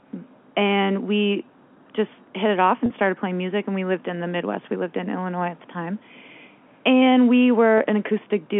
and we just hit it off and started playing music. And we lived in the Midwest. We lived in Illinois at the time, and we were an acoustic